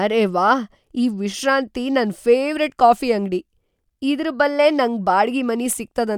ಅರೆ ವ್ಹಾ, ಈ ವಿಶ್ರಾಂತಿ ನನ್‌ ಫೆವರೇಟ್‌ ಕಾಫಿ ಅಂಗ್ಡಿ, ಇದರಬಲ್ಲೇ ನಂಗ್ ಬಾಡ್ಗಿ ಮನಿ ಸಿಗ್ತದಂತ